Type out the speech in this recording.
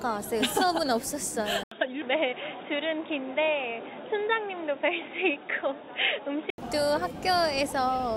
왔어요. 수업은 없었어요. 아, 네, 줄은 긴데 촌장님도 뵐 수 있고 음식도 학교에서